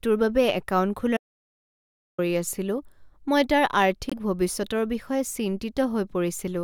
বাবে একাউণ্ট খোলাৰ কৰি আছিলো, মই তাৰ আৰ্থিক ভৱিষ্যতৰ বিষয়ে চিন্তিত হৈ পৰিছিলোঁ।